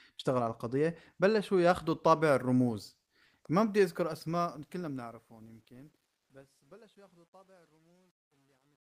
اشتغل على القضيه بلشوا ياخذوا طابع الرموز ما بدي اذكر اسماء كلنا بنعرفهم يمكن بس بلشوا ياخذوا طابع الرموز اللي عم تسيء